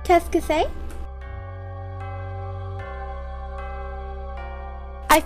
Qu'est-ce que c'est? I